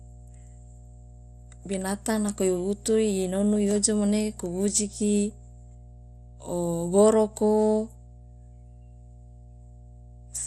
binatang nako iwuwutu inonu iojomo nege kuujiki ogoroko